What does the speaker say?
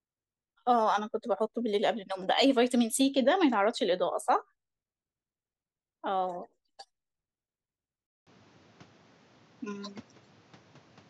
اه انا كنت بحطه بالليل قبل النوم ده اي فيتامين سي كده ما يتعرضش للإضاءة صح؟ اه أمم،